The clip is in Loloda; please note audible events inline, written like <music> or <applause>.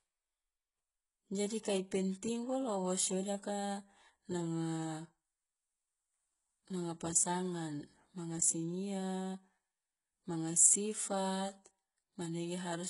<hesitation> jadi kai penting bolo wo siodaka nanga nanga pasangan manga sinyia, manga sifat, manege harus